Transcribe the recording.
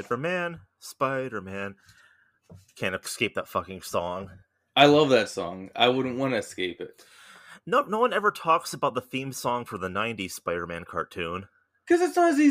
Man, Spider Man. Can't escape that fucking song. I love that song. I wouldn't want to escape it. No, no one ever talks about the theme song for the '90s Spider-Man cartoon. Because it's not as